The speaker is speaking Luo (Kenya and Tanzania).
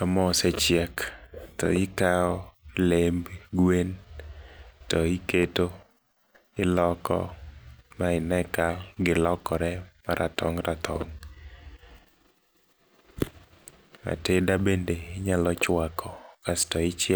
kamo osechiek toikao lemb gwen to iketo iloko maine ka gilokore maratong' ratong'. Ateda bende inyalo chuako asto ichielo,